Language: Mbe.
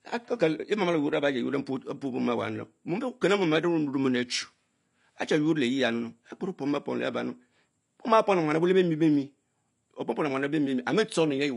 okan, emalmal oquoro Le-mpus omen owa lata, wikenemom arumo mmo achu allme yuor any leyeh yamu akpere pomu bepom abans, omaa pomle muan owen lee bemie benne, opom pom lemuan owch lebeie bemie an mie tohonianyin exee